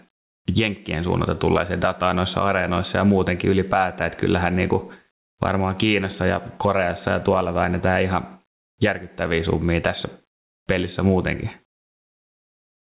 jenkkien suunnalta tulleeseen dataan noissa areenoissa ja muutenkin ylipäätään, että kyllähän niin kuin varmaan Kiinassa ja Koreassa ja tuolla väännetään ihan järkyttäviä summia tässä pelissä muutenkin.